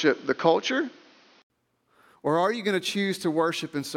the culture? Or are you going to choose to worship and